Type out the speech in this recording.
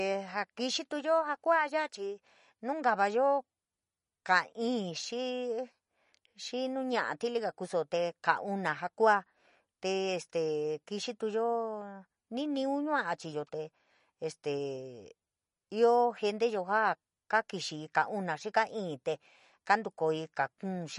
jaa kitiuyo jaa kua ya chií nunkavayo kaa inn xii, xii nuu ñeía tiliga kusuo te kaa una jaa kua te este kitiuyo nii ñuu yua achiyo te este íoo genioyo jaa kaa kixii kaa una, xii kaa tnn te kaa tu koií kaa kuu, xii